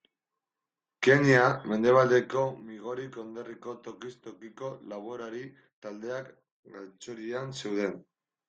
Kenya mendebaldeko Migori konderriko tokiz tokiko laborari taldeak galtzorian zeuden.